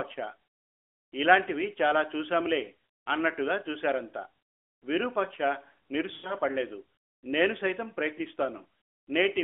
ఇలాంటివి చాలా చూశాంలే అన్నట్టుగా చూశారంతా విరూపక్ష నిరుత్సాహపడలేదు నేను సైతం ప్రయత్నిస్తాను నేటి